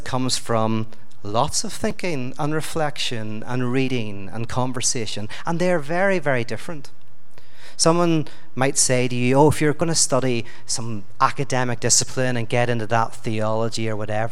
comes from lots of thinking and reflection and reading and conversation, and they are very, very different. Someone might say to you, oh, if you're going to study some academic discipline and get into that theology or whatever,